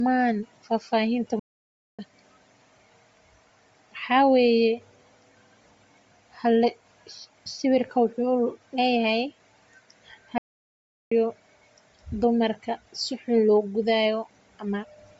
damaan faahfaahinta ah waxaa waye sawirka wuxuu leyahay hala dumarka si xun loo gudaayo